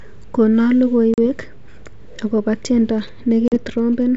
Kona logoiwek akobotyendo neketrompen.